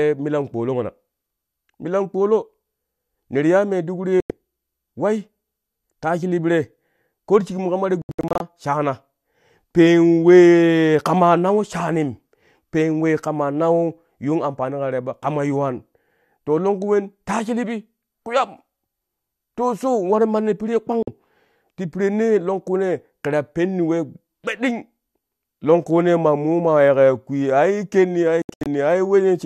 ye milan kpolo mana, milan kpolo ne riya maiduguri, wai taa shilib te ko ti shikonu kama ti goji ye maa shaana peen wee kamai nau shaanim peen wee kama nau yuun ampani ka te bu kama yuwaan to longku wen taa shilibi kpiyam to so war manni pirii kpang ti pirenne longkunee kɛ ta pennu we gbe ɗeng longku wenee maa mo maa yiƙa ya kwee ya ai kenni ai kenni ai wemo she